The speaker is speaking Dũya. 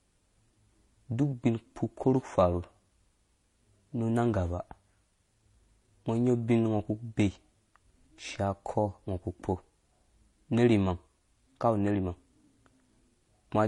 dukubin ku korhu farhu nu nang gaba ngɔ nya ubin ngɔ ku be shia kpɔngɔ ku kpo nerh imang kawu ne imang nga